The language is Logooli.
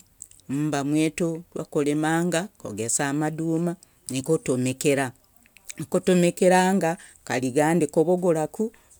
mmba mwitu, rwakurimanga kogesanga maduma nikutumikira, rwakutumikiranga agandi kuvugura